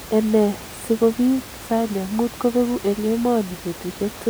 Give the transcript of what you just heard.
Ene siko bik 95 kobeku eng emoni betushek